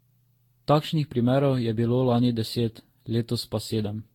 Takšnih primerov je bilo lani deset, letos pa sedem.